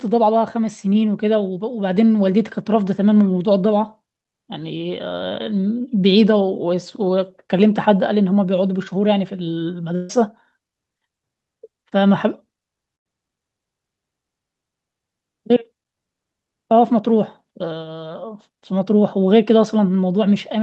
الضبعه بقى خمس سنين وكده وب... وبعدين والدتي كانت رافضه تماما موضوع الضبعه يعني آه، بعيده و... وس- وكلمت حد قال ان هم بيقعدوا بشهور يعني في المدرسه فما حب... اه في مطروح آه، في مطروح وغير كده اصلا الموضوع مش امن